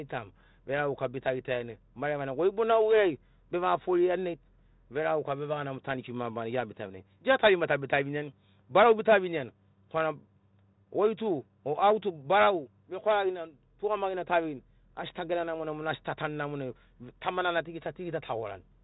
tama veregauka bita gitaiani marevana goi bona au gerai bevaga foforiani nai veregauka vevaga namo tanikiu mabarana gia bita viniani dia tarimata bita viniani barau bita viniani korana goi tu o au tu barau vekwaragina tugamagina taveini asi ta gena namo namoni asi ta tanu namonamoni tamarana tu gita tu gegita tagorani